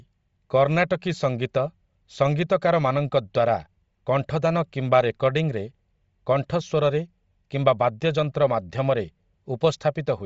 'କର୍ଣ୍ଣାଟକୀ ସଙ୍ଗୀତ' ସଙ୍ଗୀତକାରମାନଙ୍କ ଦ୍ୱାରା, କଣ୍ଠଦାନ କିମ୍ବା ରେକର୍ଡ଼ିଂରେ, କଣ୍ଠସ୍ୱରରେ କିମ୍ବା ବାଦ୍ୟଯନ୍ତ୍ର ମାଧ୍ୟମରେ ଉପସ୍ଥାପିତ